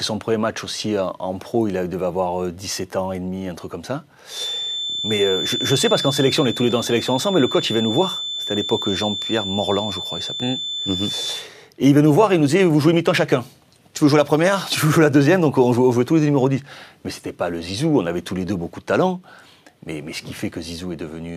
son premier match aussi euh, en, pro, il devait avoir 17 euh, ans et demi, un truc comme ça. Mais euh, je, sais parce qu'en sélection, on est tous les deux en sélection ensemble, et le coach, il va nous voir. C'était à l'époque Jean-Pierre Morland, je crois, il s'appelait. Mm. Mhm. Et il va nous voir et il nous dit Vous jouez mi-temps chacun. Tu veux jouer la première Tu veux jouer la deuxième Donc on jouait, tous les numéros 10. Mais c'était pas le Zizou, on avait tous les deux beaucoup de talent. Mais, ce qui fait que Zizou est devenu